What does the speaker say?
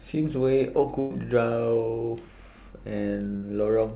Sims Way Oakwood Grove and Lorong